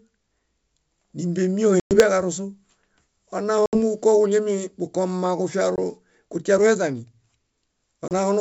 nímbeimiohe níḃeġarosu. Anaho ómu koġuɭiemibokomma kufiaru kutiarueźani,